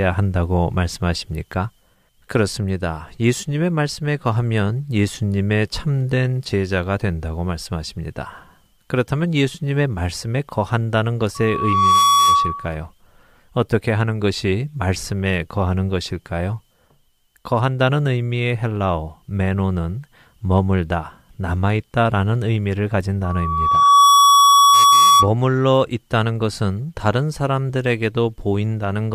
한다고 말씀하십니까? 그렇습니다. 예수님의 말씀에 거하면 예수님의 참된 제자가 된다고 말씀하십니다. 그렇다면 예수님의 말씀에 거한다는 것의 의미는 무엇일까요? 어떻게 하는 것이 말씀에 거하는 것일까요? 거한다는 의미의 헬라어 메노는 머물다, 남아있다라는 의미를 가진 단어입니다. 어디에 머물러 있다는 것은 다른 사람들에게도 보인다는